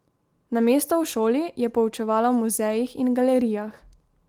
Namesto v šoli je poučevala v muzejih in galerijah.